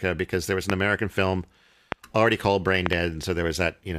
because there was an American film already called Brain Dead, and so there was that you